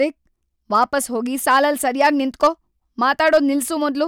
ವಾಪಸ್‌ ಹೋಗಿ ಸಾಲಲ್ಲಿ ಸರ್ಯಾಗ್‌ ನಿಂತ್ಕೋ, ಮಾತಾಡೋದ್‌ ನಿಲ್ಸು ಮೊದ್ಲು.